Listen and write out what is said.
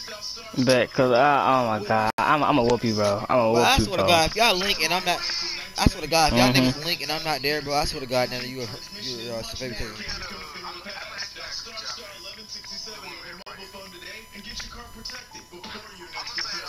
cause I, oh my god, I'm, I'm a whoop you, bro. I'm a whoop you, bro. I swear to God, if y'all link and I'm not, I swear to God, if y'all mm-hmm. niggas link and I'm not there, bro, I swear to God, Nana, you are, you are uh, favorite taking.